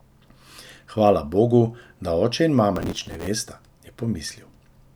Hvala bogu, da oče in mama nič ne vesta, je pomislil.